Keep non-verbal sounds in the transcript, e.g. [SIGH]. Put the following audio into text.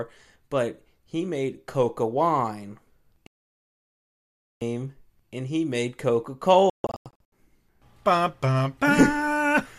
but he made coca wine. came and he made Coca Cola. [LAUGHS]